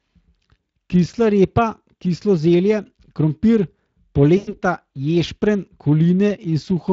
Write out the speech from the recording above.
Kisla repa, kislo zelje, krompir, polenta, ješprenj, koline in suho